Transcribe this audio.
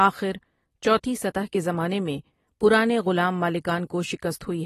آخر چوتھی سطح کے زمانے میں پرانے غلام مالکان کو شکت ہوئی